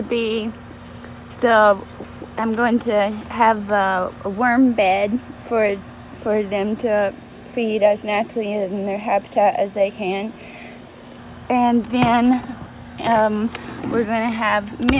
be the, I'm going to have a, a worm bed for, for them to feed as naturally in their habitat as they can. And then um, we're gonna have